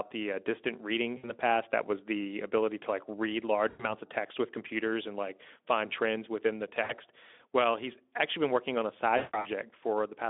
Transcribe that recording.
the uh, distant reading the past. That was the ability to like read large amounts of text with computers and like find trends within the text. Well, he's actually been working on a side project for the past